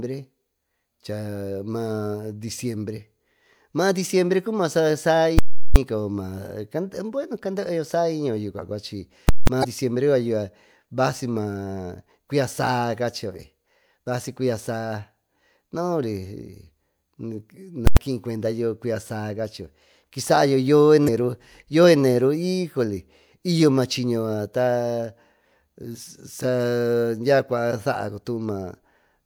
chana diciembre ma diciembre, cubi sasaiñi como maá bueno caandeyo basinaacuiyo saa cacha yoo makiy cuendayo cuya saá cachiyo kisaáyo enero i yo ma chiño yucua saadya cuya saa maa